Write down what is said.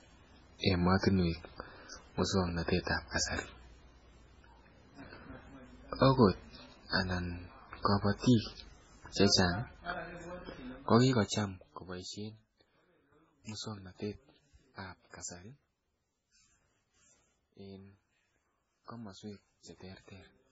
emotinwek moswoknatetab kasari agot anan kabatik Che Chang ko ki kocham koboisien moswoknatet ab kasari en komoswek Che terter